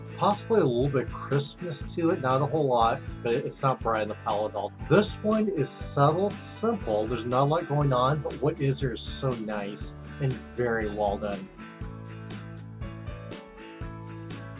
possibly a little bit crispness to it, not a whole lot, but it's not bright in the palate at all. This one is subtle, simple, there's not a lot going on, but what is there is so nice and very well done.